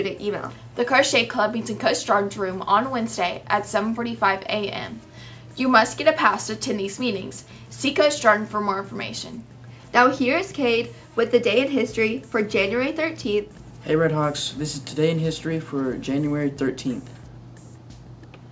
email. The Crochet Club meets in Coach Strong's room on Wednesday at 7.45 a.m. You must get a pass to attend these meetings. See Coach Jordan for more information. Now here is Cade with the day in history for January 13th. Hey Redhawks, this is Today in History for January 13th.